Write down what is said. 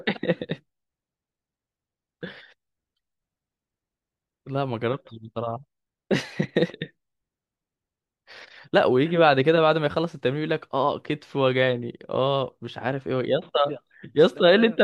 لا ما جربتش بصراحة لا ويجي بعد كده بعد ما يخلص التمرين يقول لك اه كتف وجعني اه مش عارف ايه يا اسطى يا اسطى ايه اللي انت